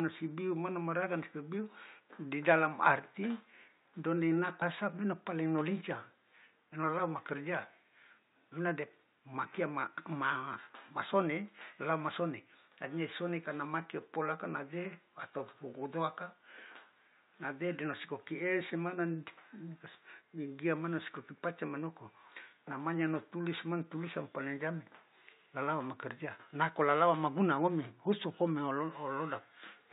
nosi biu mana raga nosi biu di dalam arti done paling no linca mana lalawa ma karja mane de makia ma sone lalawa ma sone artinya i soneka na make o polaka na de atau o gojoaka na de nosi koki ese mana an gia nosi koki paca mane oko namanya no tulis man tulisan paling ijame lalawa ma karja nako lalawa ma guna ngomi kusu komi o lolodaka